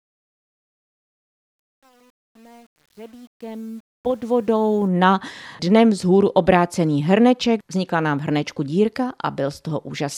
hrnečku, tedy ťukali jsme hřebíkem pod vodou na dnem vzhůru obrácený hrneček. Vznikla nám v hrnečku dírka a byl z toho úžasný